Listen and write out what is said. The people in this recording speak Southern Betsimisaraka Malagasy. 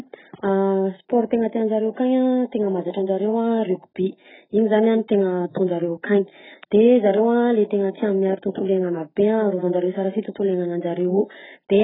ah sport tena tia njareo akany atena mazatra anjareo a rugby iny zany a no tena ataonjareo akany de zareo a le tena tia miaro tontolo iainana be arovanjareo sara si tontolo iainananjareo io de